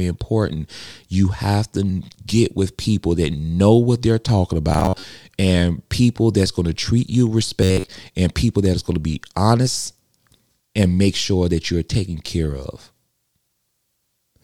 important. You have to get with people that know what they're talking about and people that's going to treat you respect and people that's going to be honest and make sure that you're taken care of.